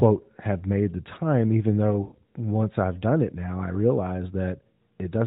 quote have made the time. Even though once I've done it now, I realize that it doesn't